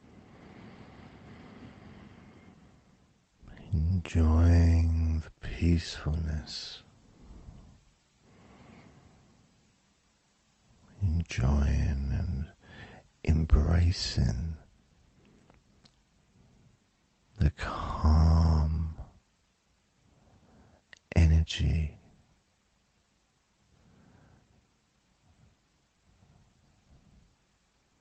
enjoying the peacefulness, enjoying and embracing the calm energy